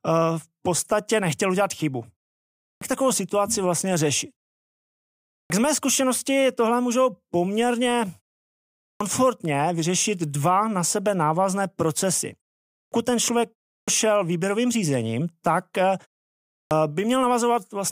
v podstatě nechtěl udělat chybu. Jak takovou situaci vlastně řešit? Tak z mé zkušenosti tohle můžou poměrně komfortně vyřešit dva na sebe návazné procesy. Pokud ten člověk prošel výběrovým řízením, tak e, e, by měl navazovat vlastně